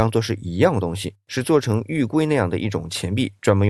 当做是一样东西，是做成玉龟那样的一种钱币，专门